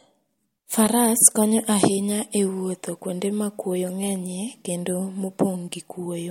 Faras konyo ahinya e wuotho kuonde ma kuoyo ng'enyie kendo mopong' gi kuoyo.